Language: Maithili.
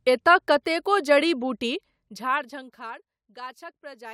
एतय कतेको जड़ी बूटी, झाड़ झंखाड़, गाछक प्रजाति,